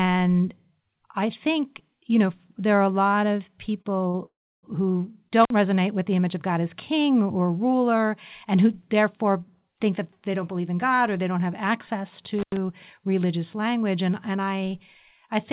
And I think, you know, there are a lot of people who don't resonate with the image of God as king or ruler and who therefore think that they don't believe in God or they don't have access to religious language. And, and I, I think